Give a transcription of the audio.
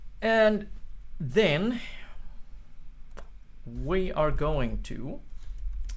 and then we are going to